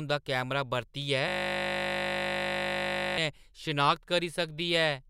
दा कैमरा बरतियै कन्नै शनाखत करी सकदी ऐ।